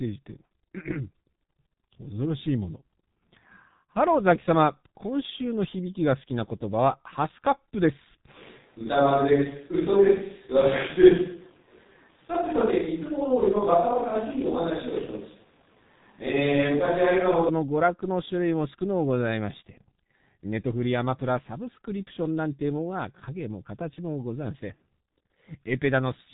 ージテーマ恐ろしいものハローザキ様今週の響きが好きな言葉はハスカップです歌丸です嘘です私ですさてさていつも通りのバカバカしいお話を一つえー、昔は今ほどの娯楽の種類も少のうございまして、ネトフリアマプラサブスクリプションなんてもんは影も形もござんせん。エペだのス